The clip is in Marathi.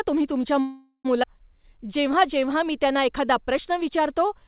तुम्ही तुमच्या मुलांना? जेव्हा जेव्हा मी त्यांना एखादा प्रश्न विचारतो,